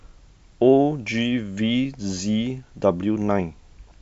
O G V Z W nine